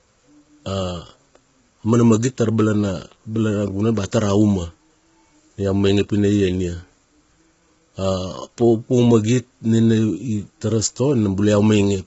aumana magit tara balana- balanagunan ba tara uma, ni iau mainge pi na ien ia. A paupau magit nina i tara store nam bula iau mainge